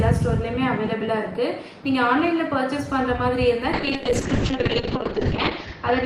எல்லா ஸ்டோர்லேயுமே அவைலபிளாக இருக்குது நீங்கள் ஆன்லைனில் பர்ச்சேஸ் பண்ணுற மாதிரி இருந்தால் கீழே டிஸ்கிரிப்ஷனில் லிங்க் கொடுத்துருக்கேன் அதை